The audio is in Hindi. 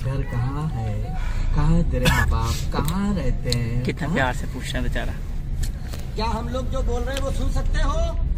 घर कहाँ है कहाँ है तेरे माँ बाप कहाँ रहते हैं कितना हाँ? प्यार से पूछ रहे बेचारा क्या हम लोग जो बोल रहे हैं वो सुन सकते हो